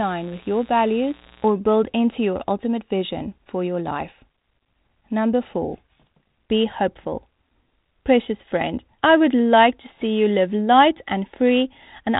align with your values or build into your ultimate vision for your life. Number four, be hopeful. Precious friend, I would like to see you live light and free, and